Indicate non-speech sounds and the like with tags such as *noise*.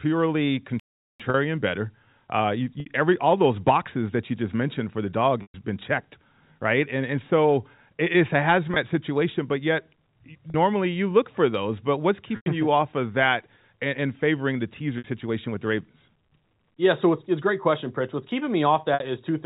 purely contrarian better? Uh, you, you, every all those boxes that you just mentioned for the dog been checked, right? And and so it's a hazmat situation, but yet normally you look for those. But what's keeping you *laughs* off of that and, and favoring the teaser situation with the Ravens? Yeah, so it's, it's a great question, Pritch. What's keeping me off that is two